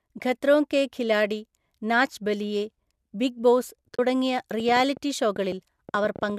Khatron ke Khiladi, Nach Baliye, Bigg Boss തുടങ്ങിയ റിയാലിറ്റി ഷോകളിൽ അവർ